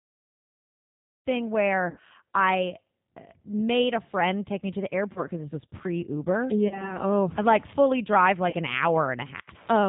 and it was also a thing where I uh, made a friend take me to the airport because this was pre Uber. Yeah. Oh. And like fully drive like an hour and a half. Oh